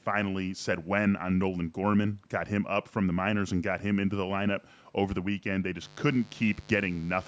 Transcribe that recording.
finally said when on Nolan Gorman, got him up from the minors and got him into the lineup over the weekend. They just couldn't keep getting